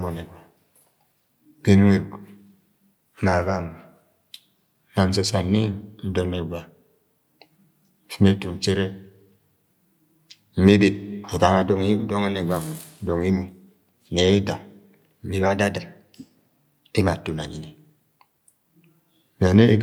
mọ ọnẹgwa gbenung eruk na bam, nam nsa sang nẹ nda ọnẹgwa m fi mi ẹtu nchẹrẹ mbibib ebanga dong em- dong ọnẹgwa nwẹ dong emo n-nẹ ẹda mbi ba adadɨm emo aton anyi ni